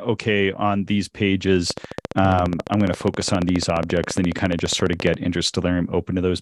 okay on these pages? Mm-hmm. um, I'm going to focus on these objects. Then you kind of just sort of get Interstellarium open to those